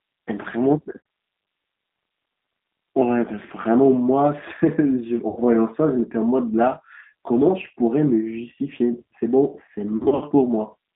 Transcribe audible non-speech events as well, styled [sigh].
Et vraiment, c'est- ouais, mais vraiment, moi, [laughs] c'est- je- en voyant ça, je m'étais en mode là, comment je pourrais me justifier? C'est bon, c'est mort pour moi.